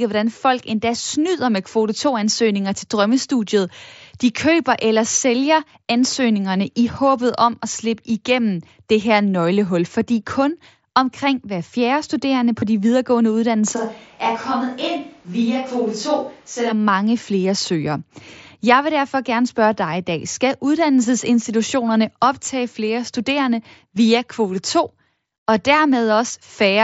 hvordan folk endda snyder med kvote 2-ansøgninger til drømmestudiet. De køber eller sælger ansøgningerne i håbet om at slippe igennem det her nøglehul, fordi kun omkring hver fjerde studerende på de videregående uddannelser er kommet ind via kvote 2, selvom mange flere søger. Jeg vil derfor gerne spørge dig i dag, skal uddannelsesinstitutionerne optage flere studerende via kvote 2, og dermed også færre